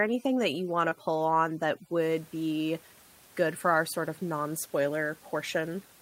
anything that you want to pull on that would be good for our sort of non spoiler portion